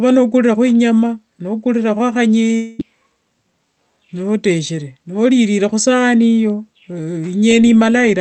khuva nokurirekho inyama nokurirekho khanyeni noteshere, noririrekho khu sani iyo inyeni imalanga